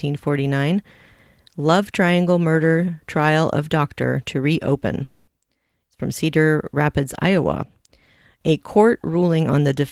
1949. Love Triangle Murder Trial of Doctor to reopen. It's from Cedar Rapids, Iowa. A court ruling on the